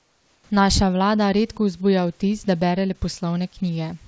Naša vlada redko vzbuja vtis, da bere leposlovne knjige.